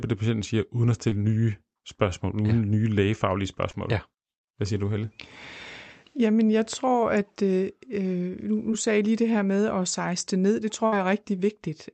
på det, patienten siger, uden at stille nye spørgsmål, uden ja. nye lægefaglige spørgsmål. Ja. Hvad siger du, Helle? Jamen, jeg tror, at øh, øh nu, nu sagde jeg lige det her med at sejste ned. Det tror jeg er rigtig vigtigt,